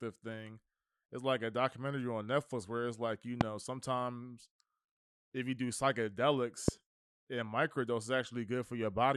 thing, it's like a documentary on Netflix where it's like you know sometimes if you do psychedelics and microdose is actually good for your body.